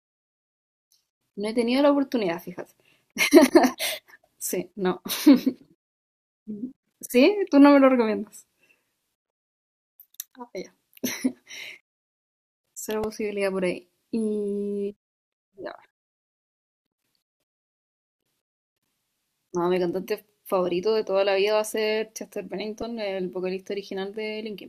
no he tenido la oportunidad, fíjate. Sí, no. Mm. Sí, tú no me lo recomiendas. Ah, ya. Cero posibilidad por ahí. Y ya, no, mi cantante favorito de toda la vida va a ser Chester Bennington, el vocalista original de Linkin